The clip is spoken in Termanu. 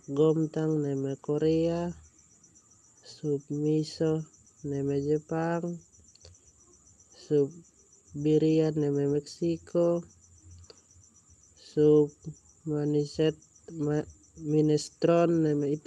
gomtang neme Korea, sup miso neme Jepang, sup birria neme Meksiko, sup minestrone neme